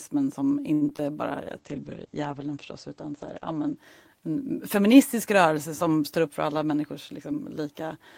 som inte bara tillber djävulen förstås utan så här, ja, men en feministisk rörelse som står upp för alla människors liksom, lika